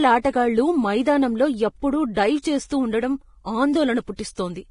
ఆటగాళ్లు మైదానంలో ఎప్పుడూ డైవ్ చేస్తూ ఉండడం ఆందోళన పుట్టిస్తోంది.